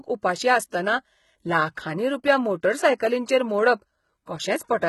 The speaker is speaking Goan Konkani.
उपाशी आसतना लाखांनी रुपया मोटरसायकलींचेर मोडप कशेंच पटना